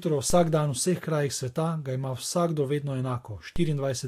jutro, vsak dan, v vseh krajih sveta, ga ima vsakdo vedno enako, štiriindvajset